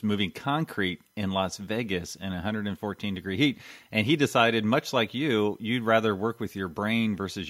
moving concrete in Las Vegas in 114 degree heat, and he decided, much like you, you'd rather work with your brain versus